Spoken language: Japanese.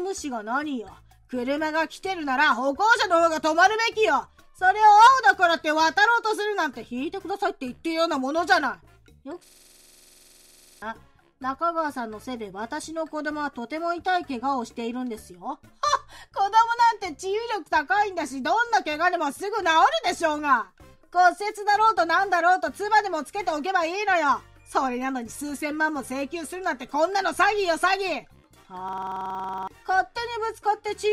無視が何よ車が来てるなら歩行者の方が止まるべきよそれを青だからって渡ろうとするなんて引いてくださいって言ってるようなものじゃないよく中川さんのせいで私の子供はとても痛い怪我をしているんですよ。は っ子供なんて治癒力高いんだし、どんな怪我でもすぐ治るでしょうが骨折だろうとなんだろうと唾でもつけておけばいいのよそれなのに数千万も請求するなんてこんなの詐欺よ詐欺は勝手にぶつかって治療